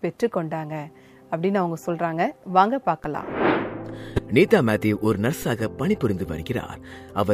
பெற்றுக்கொண்டாங்க அப்படின்னு அவங்க சொல்கிறாங்க வாங்க பார்க்கலாம் நீதா மேத்யூ ஒரு நர்ஸாக பணிபுரிந்து வருகிறார் அவர்